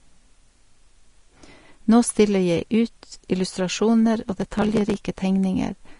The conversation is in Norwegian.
Nå stiller jeg ut illustrasjoner og detaljrike tegninger